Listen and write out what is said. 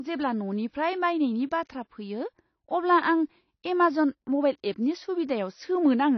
जेब्ला न'निफ्राय बायनायनि बाथ्रा फैयो, अब्ला आं एमाजन म'बाइल एपनि सुबिदायाव सोमोनाङो!